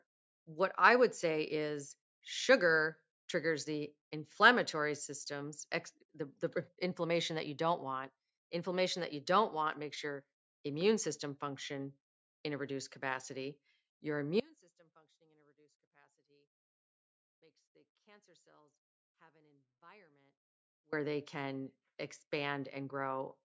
What I would say is sugar triggers the inflammatory systems, ex, the, the inflammation that you don't want. Inflammation that you don't want makes your immune system function in a reduced capacity. Your immune where they can expand and grow